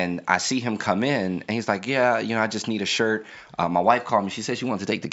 I see him come in, and he's like, yeah, you know, I just need a shirt. Uh, my wife called me. She said she wants to take the